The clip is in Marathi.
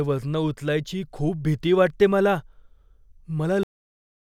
वजनं उचलायची खूप भीती वाटते मला. मला